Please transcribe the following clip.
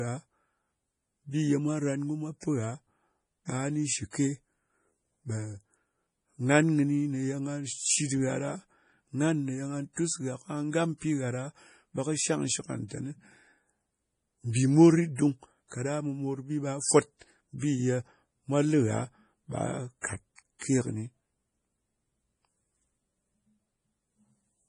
bi ye mwa ran ma pin gha, ɓa a ni shike ɓa, ghan kɨni gha shit ye ɗa' ghan ye tus gha gampi ye ɗa gha, ɓa kɨn shang shik ghang, tani bimor rit dung kaɗar mun morbi, ɓa fot bi ye mwa li gha a kat ke kɨni